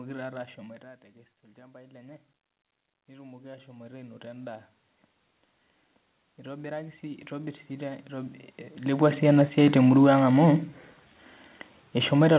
ashom atekes ilchambai lenye netumoki ashom anoto endaa eilepua sii ena siai temurua ang amu eshomo